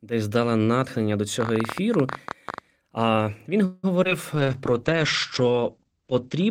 десь дала натхнення до цього ефіру. А він говорив е, про те, що потрібно